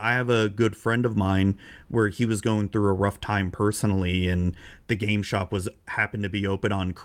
I have a good friend of mine where he was going through a rough time personally, and the game shop was happened to be open on